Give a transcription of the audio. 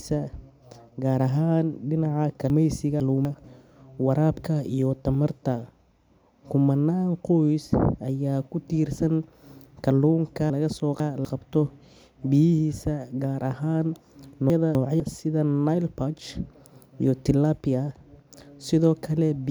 gaar ahaan dhinaca kalluumeysiga, waraabka iyo tamarta. Kumanaan qoys ayaa ku tiirsan kalluunka laga soo qabto biyihiisa, gaar ahaan noocyada sida Nile Perch iyo Tilapia. Sidoo kale,